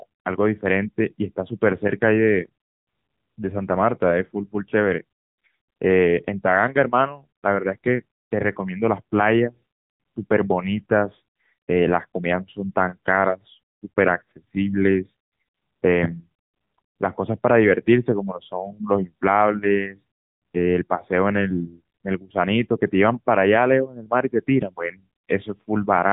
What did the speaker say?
algo diferente y está súper cerca ahí de, de Santa Marta, es full, full chévere. Eh, en Taganga, hermano, la verdad es que te recomiendo las playas, súper bonitas, eh, las comidas no son tan caras, súper accesibles. em, las cosas para divertirse, como lo son los inflables, eh, el paseo en el, en el gusanito, que te llevan para allá lejos en el mar y te tiran. Bueno, eso es full barato.